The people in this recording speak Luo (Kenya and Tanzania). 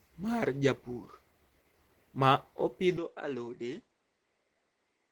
mar japur, ma opidho alode